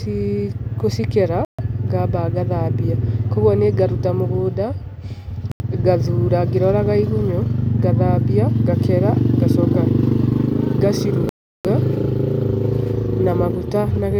gũcikera, ngamba ngathambia. Kwoguo nĩ ngaruta mũgũnda, ngathura ngĩroraga igunyũ, ngathambia, ngakera, ngacoka ngaciruga na maguta, na